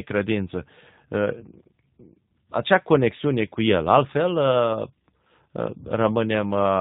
credință. Ă, acea conexiune cu El, altfel ă, ă, rămânem